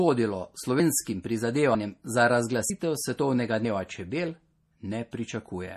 škodilo slovenskim prizadevanjem za razglasitev svetovnega dneva čebel, ne pričakuje.